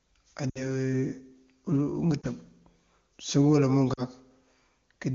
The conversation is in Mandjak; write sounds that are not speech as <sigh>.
adee <hesitation> ngëţëb. Mënsobela munk kak